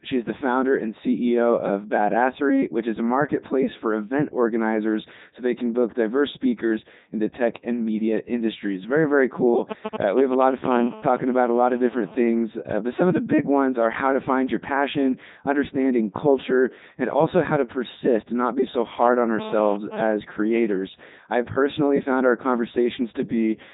She's the founder and CEO of Badassery, which is a marketplace for event organizers so they can book diverse speakers in the tech and media industries. Very, very cool. Uh, we have a lot of fun talking about a lot of different things, uh, but some of the big ones are how to find your passion, understanding culture, and also how to persist and not be so hard on ourselves as creators. I personally found our conversations to be